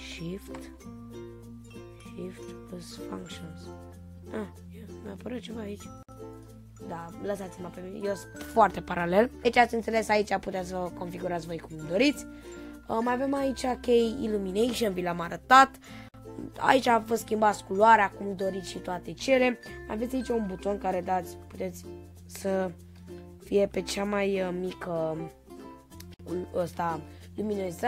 Shift Shift plus Functions. Ah, mi-a apărut ceva aici. Da, lăsați-mă pe mine, eu sunt foarte paralel. Deci ați înțeles, aici puteți să vă configurați voi cum doriți. Uh, mai avem aici chei Illumination, vi l-am arătat. Aici vă schimbați culoarea, cum doriți și toate cele. Aveți aici un buton care dați, puteți să fie pe cea mai uh, mică ăsta luminozitate